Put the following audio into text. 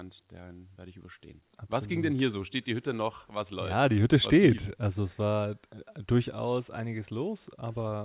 den werde ich überstehen. Absolut. Was ging denn hier so? Steht die Hütte noch? Was läuft? Ja, die Hütte was steht. Lief? Also es war äh, durchaus einiges los, aber